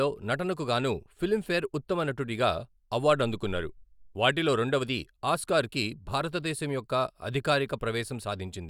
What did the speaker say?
నటనకు గాను ఫిలింఫేర్ ఉత్తమ నటుడిగా అవార్డు అందుకున్నారు, వాటిలో రెండవది ఆస్కార్కి భారతదేశం యొక్క అధికారిక ప్రవేశం సాధించింది.